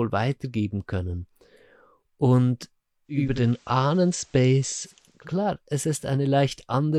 wohl weitergeben können? Und über den Ahnenspace Klar, es ist eine leicht andere